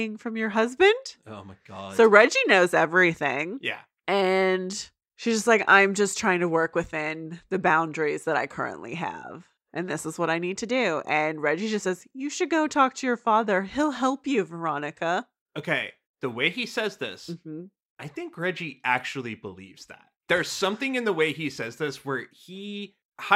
from your husband? Oh my God. So Reggie knows everything. Yeah. And she's just like, I'm just trying to work within the boundaries that I currently have. And this is what I need to do. And Reggie just says, You should go talk to your father. He'll help you, Veronica. Okay. The way he says this, mm-hmm. I think Reggie actually believes that. There's something in the way he says this where he,